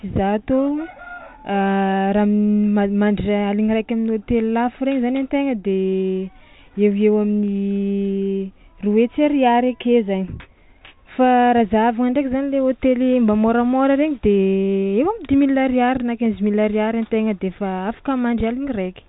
za tô o raha m- ma- mandry raha aligna araiky amin'ny hôtely lafo regny zany an-tegna de eo ho eo amin'ny roa hetsy ariary ake zainy fa raha zahavagna ndraiky zany le hôtely mba môramôra rzgny de eo am'dix milles ariary na quinze milles ariary an-tegna de fa afaka mandry aligna raiky.